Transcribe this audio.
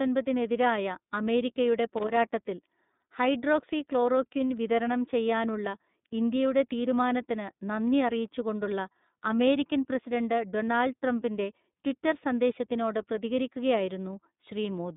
പത്തൊന്‍പതിനെതിരായ അമേരിക്കയുടെ പോരാട്ടത്തില്‍ ഹൈഡ്രോക്സിക്ലോറോക്വിന്‍ വിതരണം ചെയ്യാനുള്ള ഇന്ത്യയുടെ തീരുമാനത്തിന് നന്ദി അറിയിച്ചു കൊണ്ടുള്ള അമേരിക്കന് പ്രസിഡന്റ് ഡോണള്‍ഡ് ട്രംപിന്‍റെ ട്വിറ്റര്‍ സന്ദേശത്തിനോട് പ്രതികരിക്കുകയായിരുന്നു ശ്രീ മോദി.